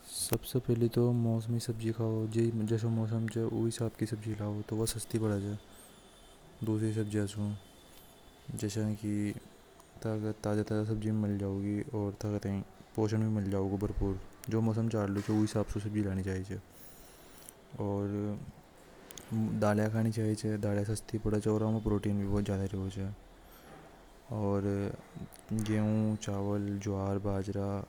पहले तो मौसमी सब्जी खाओ जैसा मौसम च वैसी सब्जी खाओ तो व सस्ती पड़े छ। जस्या की थाई ताजा ताजा सब्जी मिल जावेगी पोषण भी मिल जावेगी और दाले खानी चाहिए उनमें प्रोटीन भी बहुत ज्यादा रेवे च। गेहूं चावल ज्वार बाजार